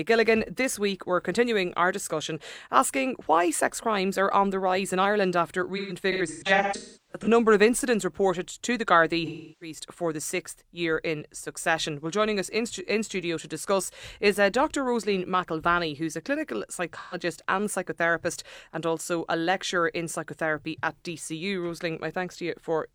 Gilligan. This week, we're continuing our discussion asking why sex crimes are on the rise in Ireland after recent figures suggested that the number of incidents reported to the Gardaí for the sixth year in succession. Well, joining us in, stu- in studio to discuss is uh, Dr. Rosaleen McElvaney, who's a clinical psychologist and psychotherapist and also a lecturer in psychotherapy at DCU. Rosaline, my thanks to you for